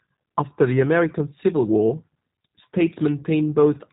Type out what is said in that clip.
After the American Civil War, states maintained both